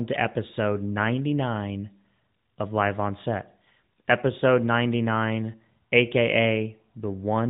to episode 99 of Live on Set. Episode 99, aka the one